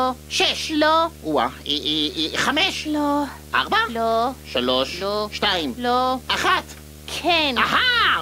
שש. לא. וואה, אה, אה, אה, חמש. לא. ארבע? לא. שלוש. לא. שתיים. לא. אחת. כן. אהה,